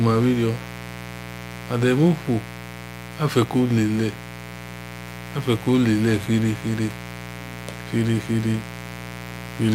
humem bhi rio runde emho khuo afeko lele khere khere khewe